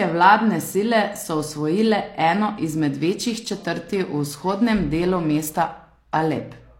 vladne sile so osvojile eno izmed večjih četrti v vzhodnem delu mesta Alep.